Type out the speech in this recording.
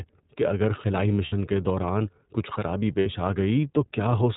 کہ اگر خلائی مشن کے دوران کچھ خرابی پیش آ گئی تو کیا ہو